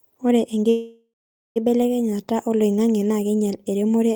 ore enkibelekenyata oloingangi na keinyel eremore